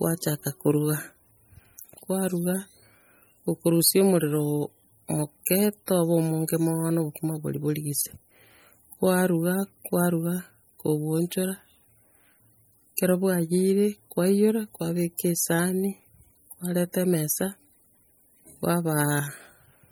gwachaka koruga, kwaruga, gokorusia omorero omoke, toba omonge mono obokimo boria borigise, kwaruga kwaruga, koguonchora, ekero bwaiyire, kwaiyora, kwabeka esahani, kwareta emesa, kwabaga,